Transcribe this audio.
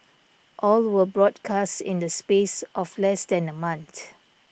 all were broadcast in the space of less than a month